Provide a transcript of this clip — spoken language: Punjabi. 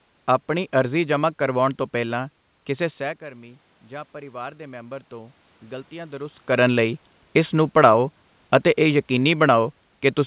ਆਪਣੀ ਅਰਜ਼ੀ ਜਮ੍ਹਾਂ ਕਰਵਾਉਣ ਤੋਂ ਪਹਿਲਾਂ ਕਿਸੇ ਸਹਿਕਰਮੀ ਜਾਂ ਪਰਿਵਾਰ ਦੇ ਮੈਂਬਰ ਤੋਂ ਗ਼ਲਤੀਆਂ ਦਰੁਸਤ ਕਰਨ ਲਈ ਇਸ ਨੂੰ ਪੜ੍ਹਾਓ ਅਤੇ ਇਹ ਯਕੀਨੀ ਬਣਾਓ ਕਿ ਤੁਸੀਂ